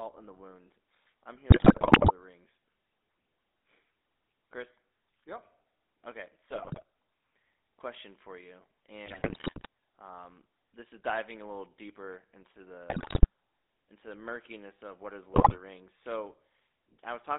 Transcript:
in the wound. I'm here to talk about Lord of the Rings. Chris. Yep. Okay, so question for you, and um, this is diving a little deeper into the into the murkiness of what is Lord of the Rings. So I was talking